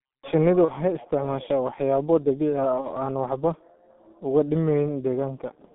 Shinnidu waxay isticmaashaa walxo dabiici ah oo aan waxba u dhimayn deegaanka.